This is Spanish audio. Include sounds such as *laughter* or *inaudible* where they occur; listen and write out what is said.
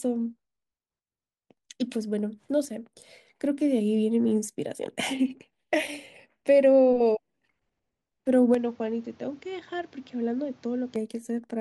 Y pues bueno, no sé, creo que de ahí viene mi inspiración. *laughs* Pero Pero bueno, Juani, te tengo que dejar porque hablando de todo lo que hay que hacer para